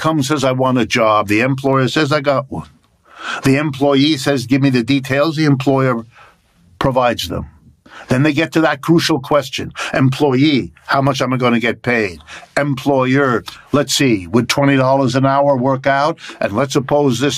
comes, says, I want a job. The employer says, I got one. The employee says, Give me the details. The employer provides them. Then they get to that crucial question employee, how much am I going to get paid? employer, let's see, would $20 an hour work out? And let's suppose this